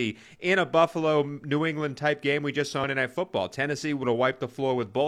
in a Buffalo New England type game we just saw Monday Night Football. Tennessee would have wiped the floor with both